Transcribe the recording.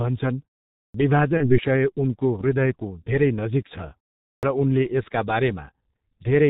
भन्छन्, विभाजन विषय उनको हृदयको धेरै नजिक छ र उनले यसका बारेमा धेरै